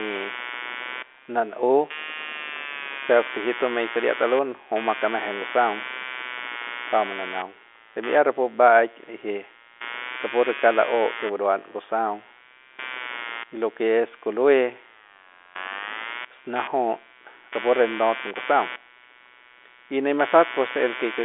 kani nanꞌu peuk se jiuk tumei sariat talun jui ma kameje ngusaung pa mananaung de miꞌiat rapu mbaꞌaik liji rapu re kauk laꞌu ke buruan ngusaung y lo ke es kuluꞌe snajut rapu re ndaut ngusaung y ne masat el ke